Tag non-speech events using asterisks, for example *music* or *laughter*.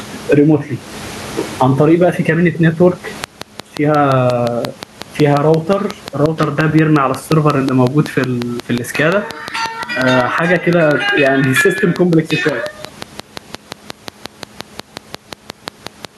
ريموتلي عن طريق بقى في كمينة نتورك فيها فيها راوتر الراوتر ده بيرمي على السيرفر اللي موجود في ال... في الاسكادا آه حاجه كده يعني *laughs* سيستم كومبلكس شويه